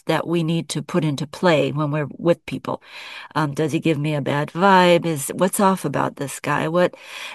that we need to put into play when we're with people. Um, does he give me a bad vibe? Is what's off about this guy? What